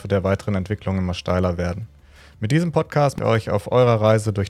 der weiteren Entwicklung immer steiler werden. Mit diesem Podcast euch auf eurer Reise durch